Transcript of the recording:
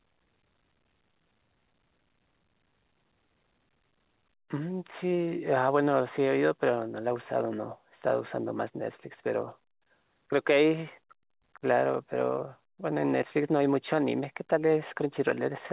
Mm, sí, ah, bueno, sí he oído, pero no la he usado, no. He estado usando más Netflix, pero creo que ahí, claro, pero bueno, en Netflix no hay mucho anime. ¿Qué tal es Crunchyroll? Esa